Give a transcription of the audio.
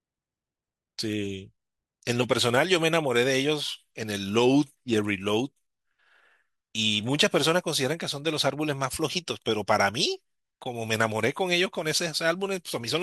Sí. En lo personal, yo me enamoré de ellos en el Load y el Reload, y muchas personas consideran que son de los árboles más flojitos, pero para mí, como me enamoré con ellos con esos álbumes, pues a mí son